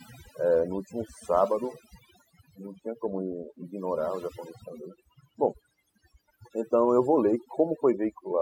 é, no último sábado. Não tinha como ignorar o japonês também. Bom, então eu vou ler como foi veiculado.